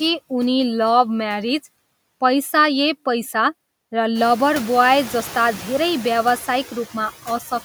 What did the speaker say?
उनी love marriage, पैसा ये पैसा र लभर ब्वाय जस्ता धेरै व्यावसायिक रूपमा असफल